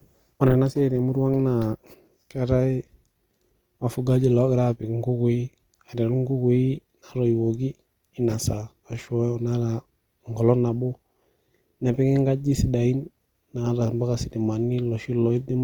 Ore ena siai temurrua ang' naa keetai wafugaji loogira aapik inkukui, aiteru inkukui naatoioki ina saa ashu aa naata enkolong' nabo nepiki inkajijik sidain naata amapaka isitimani iloshi loidim